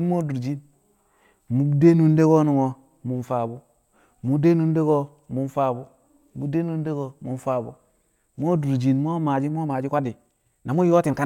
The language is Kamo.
mu we̱ durshin mu̱ de nunde ko̱ mu̱ faa bu̱ mu̱ de nunde ko̱ mu̱ faa bu̱ mu̱ de nunde ko̱ mu̱ faa bu̱ mu̱ we̱ durshin mụ we̱ maashi̱ mu̱ maashi̱ kwad di̱ na mu̱ yo̱o̱ti̱n